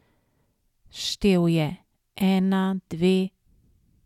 Štel je, ena, dve.